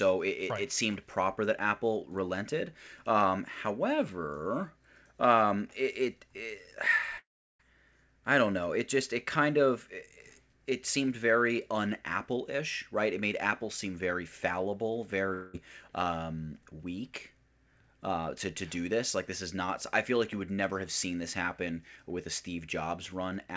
so it, right. it, seemed proper that Apple relented. Um, however, um, it, it, I don't know. It just it kind of it seemed very un-apple-ish right it made apple seem very fallible very um, weak uh, to, to do this like this is not i feel like you would never have seen this happen with a steve jobs run